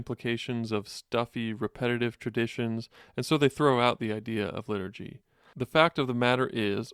implications of stuffy, repetitive traditions, and so they throw out the idea of liturgy. The fact of the matter is,